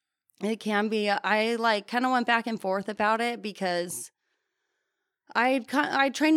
It can be. I like kind of went back and forth about it because I I trained